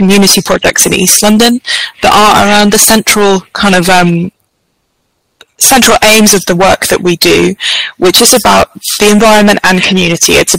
community projects in East London that are around the central kind of um, central aims of the work that we do, which is about the environment and community. It's